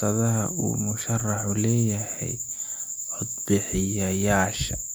uu musharaxu u leeyahay codbixiyayaasha?